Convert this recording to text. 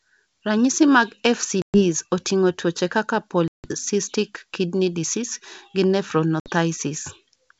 Ranyisi mag FCDs oting'o tuoche kakapolycystic kidney disease (PKD) gi nephronophthisis (NPHP).